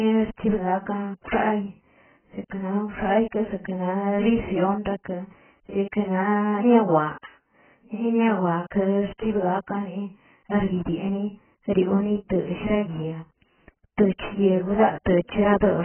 nerchibigaka ay jekanak xway esekena visión raka sekena niowa iniowarke xchibigakeneꞌ arguidieni rioritni sheracheya toch yerajwey yera dox